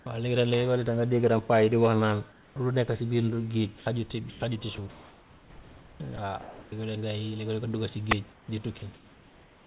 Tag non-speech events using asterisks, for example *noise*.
*noise* Waa léegi nag léegi walla danga dégg rab paa yi di wax naan lu nekk si biir géej xajul si xajul ci suuf, waaw léeg-léeg ngay léeg-léeg nga dugga si géej di tukki